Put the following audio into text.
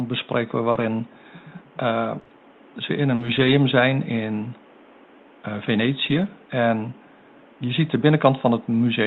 bespreken we waarin eh, ze in een museum zijn in eh, Venetië. En je ziet de binnenkant van het museum